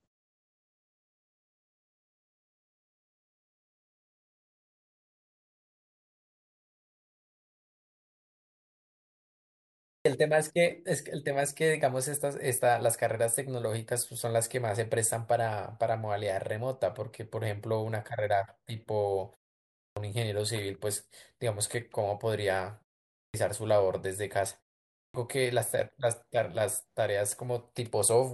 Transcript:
el tema es que, es que- el tema es que, digamos, estas, esta, las carreras tecnológicas pues, son las que más se prestan para, para modalidad remota, porque, por ejemplo, una carrera tipo, un ingeniero civil, pues, digamos que cómo podría realizar su labor desde casa. digo que las, ta- las, ta- las tareas como tipo